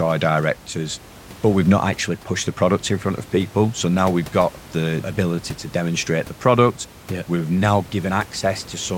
directors, but we've not actually pushed the product in front of people. So now we've got the ability to demonstrate the product. Yeah. We've now given access to some